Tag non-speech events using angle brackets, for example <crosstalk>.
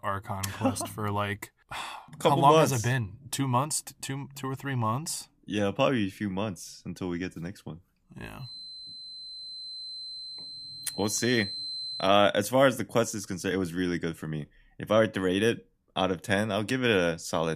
Archon <laughs> quest for like <sighs> how long months. has it been? Two months? Two two or three months? Yeah, probably a few months until we get the next one. Yeah. We'll see. Uh, as far as the quest is concerned, it was really good for me. If I were to rate it out of ten, I'll give it a solid